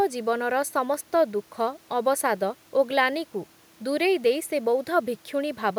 ଜୀବନର ସମସ୍ତ ଦୁଃଖ, ଅବସାଦ ଓ ଗ୍ଳାନିକୁ ଦୂରେଇ ଦେଇ ସେ ବୌଦ୍ଧ ଭିକ୍ଷୁଣୀ ଭାବରେ